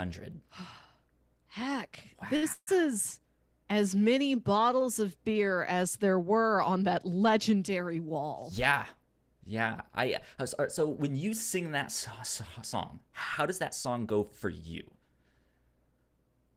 100. Heck, wow. this is as many bottles of beer as there were on that legendary wall. Yeah. Yeah. I, I uh, was, so when you sing that so- so- song, how does that song go for you?